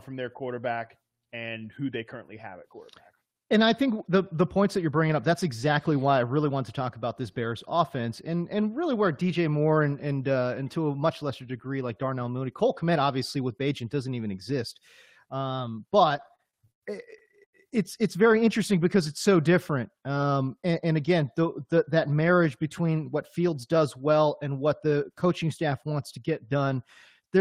from their quarterback and who they currently have at quarterback. And I think the the points that you're bringing up, that's exactly why I really want to talk about this Bears offense, and and really where DJ Moore and and uh, and to a much lesser degree like Darnell Mooney, Cole Kmet obviously with Bagent doesn't even exist, um, but it's it's very interesting because it's so different. Um, and, and, again, the, the, that marriage between what Fields does well and what the coaching staff wants to get done there